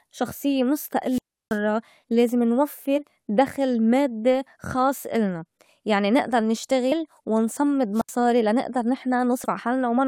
شخصيّة مُستئلّة وحرّة لازم نوفّر دخل مادّي خاص إلنا يعني نئدر نشتغل ونصمّد مصاري لا نئدر نحن نصرُف عحالنا وما